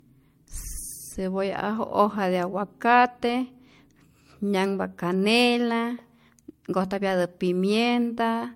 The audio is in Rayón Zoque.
cebolla ajo, hoja de aguacate, nyanhpa canela, nkojtapyatä pimienta,